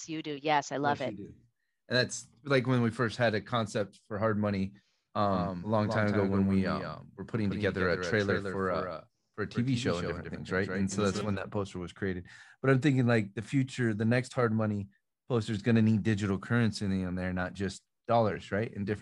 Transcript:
you do. Yes, I love unless it and that's like when we first had a concept for hard money um, a long time ago when we um, were putting together a trailer for a for a TV show and different things, right? And so mm-hmm. that's when that poster was created. But I'm thinking like the future, the next hard money poster is going to need digital currency on there, not just dollars, right? And different